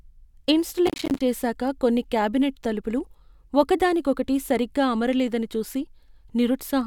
installation చేసాక కొన్ని cabinet తలుపులు ఒక దానికొకటి సరిగ్గా అమరలేదని చూసి